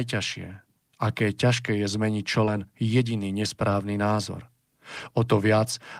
najťažšie, aké ťažké je zmeniť čo len jediný nesprávny názor – O to viac,